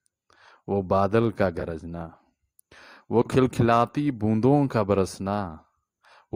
वो बादल का गरजना वो खिलखिलाती बूंदों का बरसना